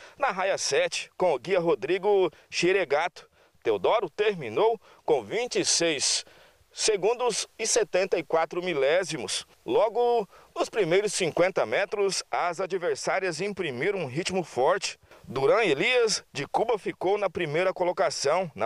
na raia 7 com o guia Rodrigo Xeregato. Teodoro terminou com 26 minutos segundos e 74 milésimos. Logo nos primeiros 50 metros, as adversárias imprimiram um ritmo forte Duran Elias, de Cuba, ficou na primeira colocação na